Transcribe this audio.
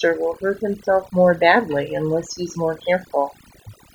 will hurt himself more badly unless he's more careful.